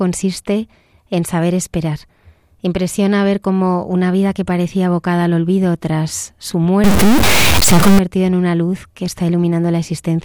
consiste en saber esperar. Impresiona ver cómo una vida que parecía abocada al olvido tras su muerte se ha convertido en una luz que está iluminando la existencia